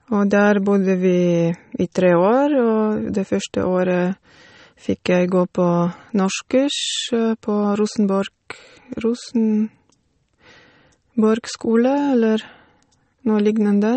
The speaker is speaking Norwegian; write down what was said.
Og der bodde vi i tre år, og det første året fikk jeg gå på norskkurs på Rosenborg Rosenborg skole, eller noe lignende.